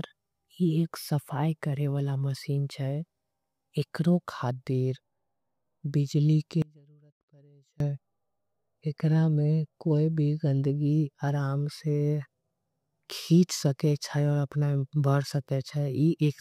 सफाई करे वाला मशीन छे। एकरो खातिर बिजली के एकरा में कोई भी गंदगी आसानी से खींचे। जा सकते ई एक